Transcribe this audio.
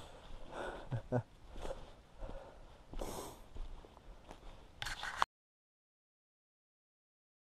or